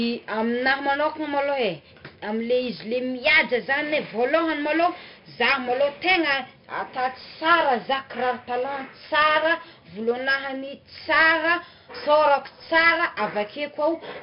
I aminahy manokana malôha e amin'ny le izy mihaja zany, e voalohany malôha, zah maloha ata tsara za kiraro talon tsara volo anahany tsara sôrako tsara, avakeo ko